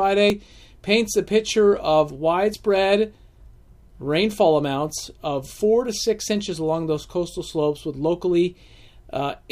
Friday paints a picture of widespread rainfall amounts of four to six inches along those coastal slopes with locally uh,